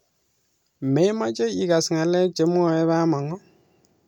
Memoche ikas ngalek che mwae Bamongo